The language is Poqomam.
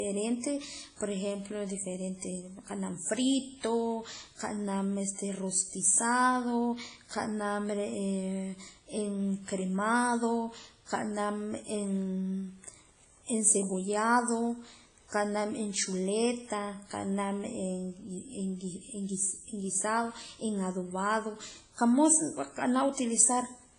diferente por ejemplo diferente qanaam frito qanaam rostizado qanaam encremado qanaam encebollado qanaam en chuleta qanaam en guisado en adobado qa mood qanaam utilizar